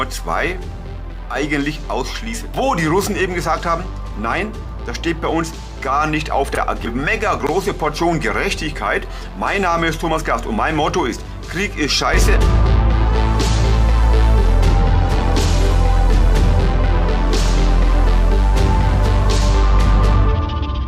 zwei eigentlich ausschließen. Wo die Russen eben gesagt haben, nein, das steht bei uns gar nicht auf der Agenda. Mega große Portion Gerechtigkeit. Mein Name ist Thomas Gast und mein Motto ist, Krieg ist scheiße.